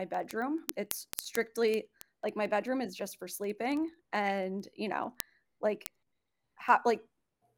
bedroom it's strictly like my bedroom is just for sleeping and you know like how like